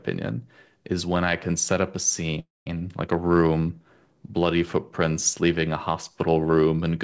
opinion, is when I can set up a scene, like a room, bloody footprints leaving a hospital room and